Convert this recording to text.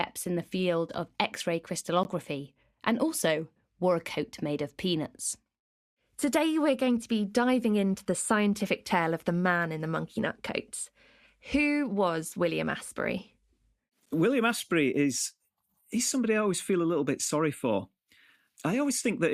steps in the field of X ray crystallography, and also wore a coat made of peanuts. Today, we're going to be diving into the scientific tale of the man in the monkey nut coats. Who was William Astbury? William Astbury is he's somebody I always feel a little bit sorry for. I always think that